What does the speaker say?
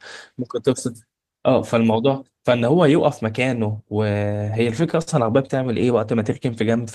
ممكن تفصل اه فالموضوع فان هو يقف مكانه وهي الفكره اصلا العربيه بتعمل ايه وقت ما تركن في جنب